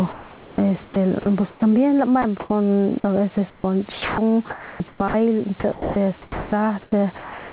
pus tambien lamemp o aveces con tchiang dapay stakat